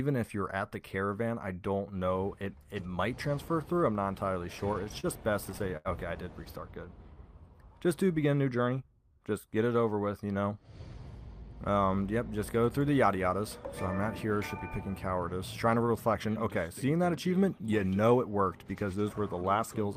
Even if you're at the caravan, I don't know. It, it might transfer through. I'm not entirely sure. It's just best to say, okay, I did restart good. Just to begin a new journey. Just get it over with, you know. Um, yep, just go through the yada yadas. So I'm at here, should be picking cowardice. Shrine of Reflection. Okay, seeing that achievement, you know it worked because those were the last skills